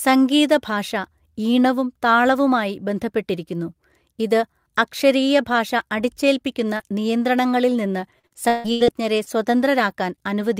സംഗീത ഭാഷ ഈണവും താളവുമായി ബന്ധപ്പെട്ടിരിക്കുന്നു, ഇത് അക്ഷരീയ ഭാഷ അടിച്ചേൽപ്പിക്കുന്ന നിയന്ത്രണങ്ങളിൽ നിന്ന് സംഗീതജ്ഞരെ സ്വതന്ത്രരാക്കാൻ അനുവദിക്കുന്നു.